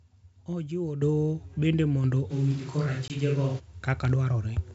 Ojiwo doho bendo mondo owinj kor achije go kaka dwarore.